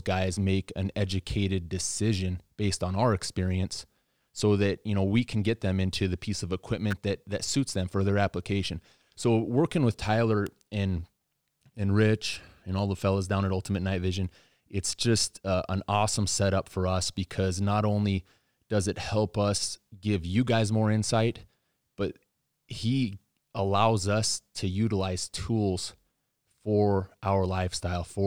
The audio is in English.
guys make an educated decision based on our experience so that you know we can get them into the piece of equipment that that suits them for their application so working with tyler and and rich and all the fellas down at ultimate night vision it's just uh, an awesome setup for us because not only does it help us give you guys more insight but he allows us to utilize tools for our lifestyle,